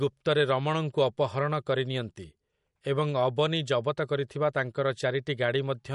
ଗୁପ୍ତରେ ରମଣଙ୍କୁ ଅପହରଣ କରିନିଅନ୍ତି, ଏବଂ ଅବନୀ ଜବତ କରିଥିବା ତାଙ୍କର ଚାରିଟି ଗାଡ଼ି ମଧ୍ୟରୁ